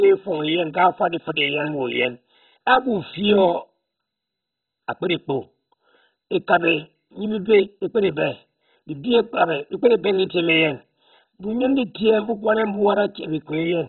ke efung eyen. kaa'sa difid eyen wo. oyen a'bu fyi-o a-kpet ékpu. ekábé nyi kyibi ekpet e'be' byibi e-kabe byi kpet e-be ke'dyi dyiem eyen bunindidyme bu'kwave nbu'wo-ada kye byikoo eyen.